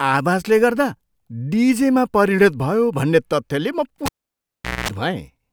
आवाजले गर्दा डिजेमा परिणत भयो भन्ने तथ्यले म पुरै भएँ!